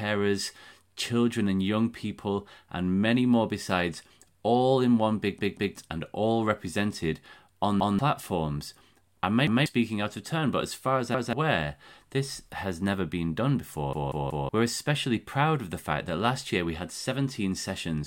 carers, children and young people, and many more besides, all in one big tent and all represented on the platforms. I may be speaking out of turn, but as far as I'm aware, this has never been done before. We're especially proud of the fact that last year we had 17 sessions